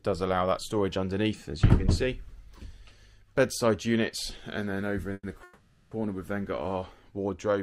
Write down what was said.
does allow that storage underneath, as you can see bedside units, and then over in the corner we've then got our wardrobe.